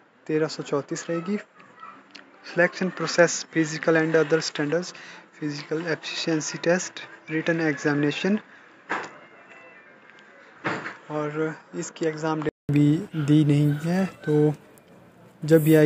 तेरह सौ चौंतीस रहेगी selection process physical and other standards physical efficiency test written examination और इसकी एग्ज़ाम डेट अभी दी नहीं है तो जब भी